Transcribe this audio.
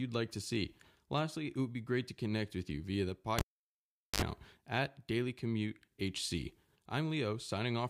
you'd like to see. Lastly, it would be great to connect with you via the podcast account at Daily Commute HC. I'm Leo, signing off